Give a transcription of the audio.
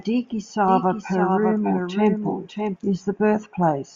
Adikesava Perumal Temple is the birthplace